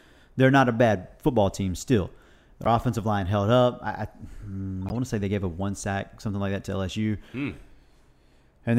they're not a bad football team still. Their offensive line held up. I, I, hmm, I want to say they gave up one sack, something like that, to LSU. Mm. And